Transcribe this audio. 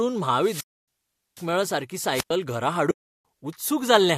म्हाविद्यालयांत मेळसारकी सायकल घरा हाडूंक उत्सूक जाल्लें